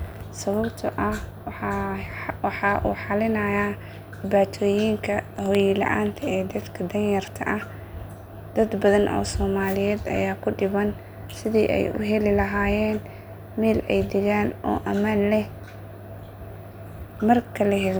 sobabto ah waha uxalinaya dibatoyinka hoyo laanta iyo dadkaa dan yarta ah, dad badan oo somaliyet aya kudiban sidi ay uheli lahayen mel ay degan oo aman Leh, marka laher